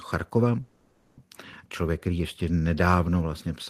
Charkova, člověk, který ještě nedávno vlastně psal